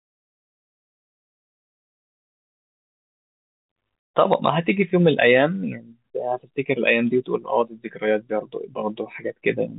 طبعا ما هتيجي في يوم من الايام يعني هتفتكر الايام دي وتقول اه دي الذكريات برضه برضه حاجات كده يعني